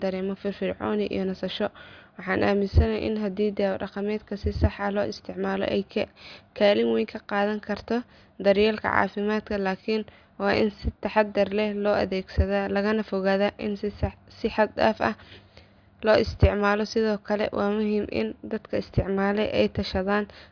dareemo firfircooni iyo nasasho waxaan aaminsanahay in haddii dawo dhaqameedka si sax ah loo isticmaalo ay kaalin weyn ka qaadan karto daryeelka caafimaadka laakin waa in si taxaddar leh loo adeegsadaa lagana fogaadaa in si xad dhaaf ah loo isticmaalo sidoo kale waa muhiim in dadka isticmaala ay la tashadaan